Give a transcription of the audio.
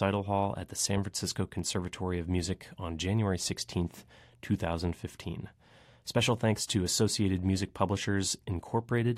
recital hall at the San Francisco Conservatory of Music on January 16, 2015. Special thanks to Associated Music Publishers Incorporated